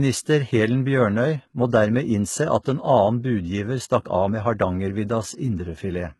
Helen Bjørnøy må dermed innse at en annen budgiver stakk av med «Hardangerviddas indrefilet».